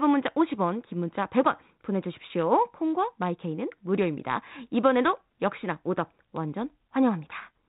문자 50원, 긴 문자 100원 보내주십시오. 콩과 마이케이는 무료입니다. 이번에도 역시나 오답 완전 환영합니다.